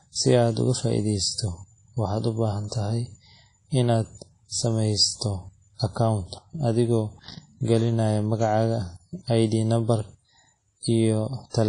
Si aad uga faa’iidaysato, waxaad u baahan tahay inaad sameysato account adigoo gelinaya magacaaga, ID number, iyo